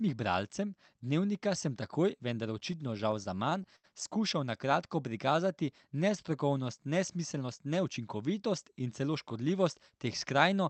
bralcem Dnevnika sem takoj, vendar očitno žal zaman, skušal na kratko prikazati nestrokovnost, nesmiselnost, neučinkovitost in celo škodljivost teh skrajno